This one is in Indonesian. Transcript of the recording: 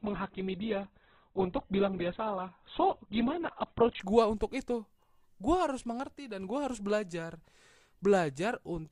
menghakimi dia, untuk bilang dia salah. So gimana approach gue untuk itu? gue harus mengerti dan gue harus belajar belajar untuk